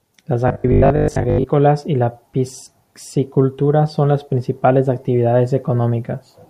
Las actividades agrícolas y la piscicultura son las principales actividades económicas.